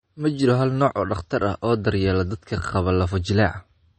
Ma jiro hal nooc oo dhakhtar ah oo daryeela dadka qaba lafo-jileeca.